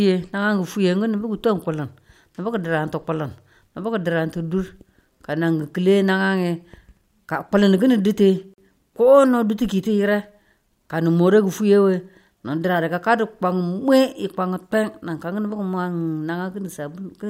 fuye, nagang ki̱fwiye nge nubu ki̱n twan kulin, nubu duran tu kulin, nubu ki̱ duran ti dur kanan ki̱le nanange ka kulin ki̱nin dute, ko da dutuki ye yire, ka ni more kufwiye nge ni duradu ki̱ kadu ng kwan mwe yi kwan twen nan kan nubu ki̱ ma nanang ki̱nin